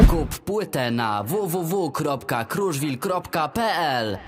Kup płytę na www.kruszwil.pl